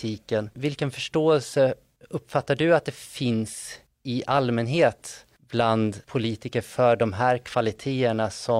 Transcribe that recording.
Vilken förståelse uppfattar du att det finns i allmänhet bland politiker för de här kvaliteterna som